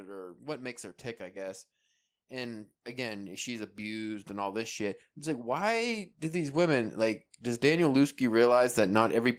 or what makes her tick, I guess. And again, she's abused and all this shit. It's like, why did these women, like, does Danielewski realize that not every person